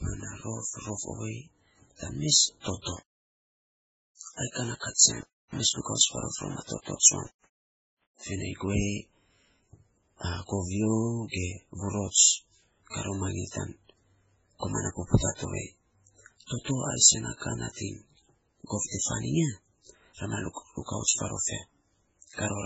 ana rof rof ovei tan mes toto ai kaa na katsian, ai mas rukaut faarof rom a toto tsuam, fine guei, a kovio ge vurots, kaa romanyi tan komana puputa tovei. Toto a sen na ka nating gov te faan iny ya ra ma rukauts faarof ya, kaa rora